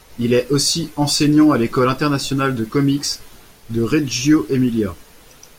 Il est aussi enseignant à l'École Internationale de Comics de Reggio Emilia.